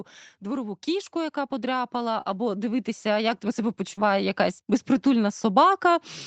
дворову кішку, яка подряпала, або дивитися, як там себе почуває якась безпритульна собака.